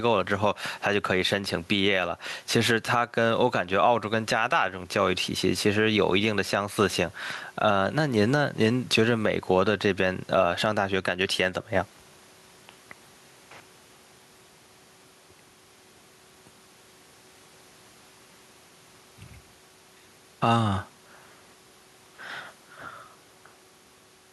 够了之后，他就可以申请毕业了。其实它跟我感觉澳洲跟加拿大这种教育体系其实有一定的相似性。呃，那您呢？您觉着美国的这边呃上大学感觉体验怎么样？啊，